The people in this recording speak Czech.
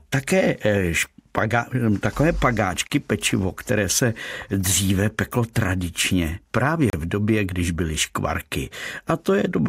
také eh, paga, takové pagáčky pečivo, které se dříve peklo tradičně, právě v době, když byly škvarky. A to je doba